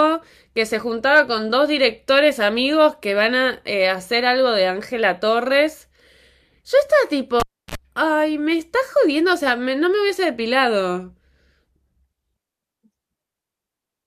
que se juntaba con dos directores amigos que van a eh, hacer algo de Ángela Torres. Yo estaba tipo, ay, me está jodiendo, o sea, me- no me hubiese depilado.